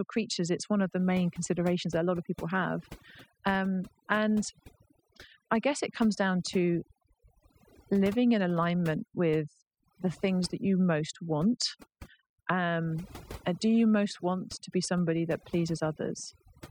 creatures, it's one of the main considerations that a lot of people have. Um, and I guess it comes down to living in alignment with the things that you most want. Um, uh, do you most want to be somebody that pleases others?